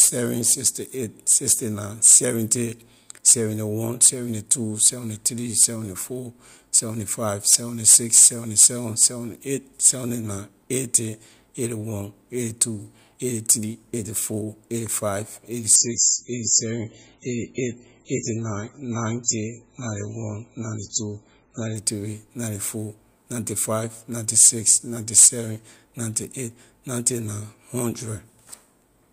sixty-seven, sixty-eight, sixty-nine, seventy, seventy-one, seventy-two, seventy-three, seventy-four, seventy-five, seventy-six, seventy-seven, seventy-eight, seventy-nine, eighty, eighty-one, eighty-two, eighty-three eighty-four eighty-five eighty-six eighty-seven eighty-eight eighty-nine, ninety, ninety-one, ninety-two, ninety-three, ninety-four, ninety-five, ninety-six, ninety-seven, ninety-eight, ninety-nine, hundred.